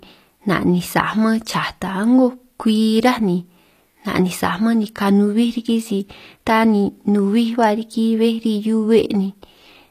na'ninj sa'a man cha ta a'ngo kwi ráj ni, na'nin' sa'aj man ni ka nubij riki si ta ni nubij ba riki bej ri hiu'be'